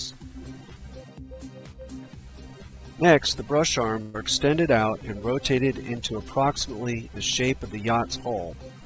Next, the brush arms are extended out and rotated into approximately the shape of the yacht's hull,